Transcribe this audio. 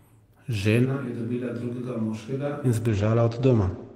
Žena je dobila drugega moškega in zbežala od doma.